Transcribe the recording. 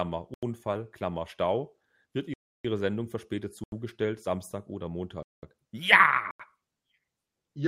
Klammer, Unfall, Klammer, Stau, wird Ihre Sendung verspätet zugestellt, Samstag oder Montag. Ja!